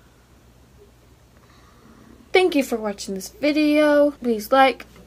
Thank you for watching this video. Please like,